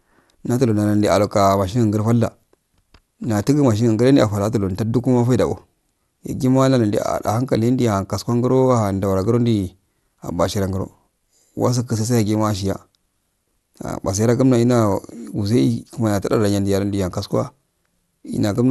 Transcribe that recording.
nudulu washaka alka washin ngara pal wa natunyi mashigi grenda to fada ko yama alanda ala du ankul he nddiya kasugn anyoro aahun garagindi abasha angoro wasu kusu sai waiya ah base ragun da naida zai kumani ate adoi ndi kasuguwa hi na gun